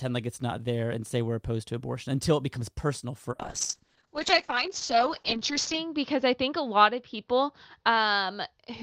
like it's not there and say we're opposed to abortion until it becomes personal for us which I find so interesting because I think a lot of people um,